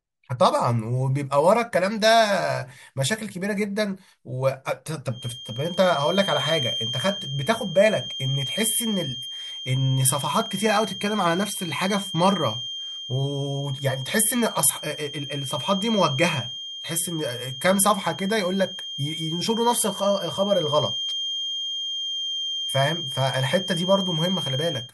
طبعا وبيبقى ورا الكلام ده مشاكل كبيره جدا و... طب, طب, طب انت هقول لك على حاجه انت خدت بتاخد بالك ان تحس ان ال... ان صفحات كتير قوي تتكلم على نفس الحاجه في مره ويعني تحس ان الأصح... ال- ال- الصفحات دي موجهه تحس ان كام صفحه كده يقول لك ي- ينشروا نفس الخ... الخبر الغلط فاهم فالحته دي برضو مهمه خلي بالك